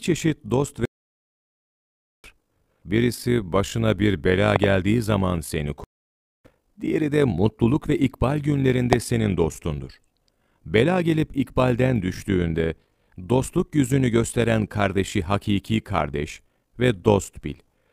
çeşit dost ve Birisi başına bir bela geldiği zaman seni diğeri de mutluluk ve ikbal günlerinde senin dostundur. Bela gelip ikbalden düştüğünde, dostluk yüzünü gösteren kardeşi hakiki kardeş ve dost bil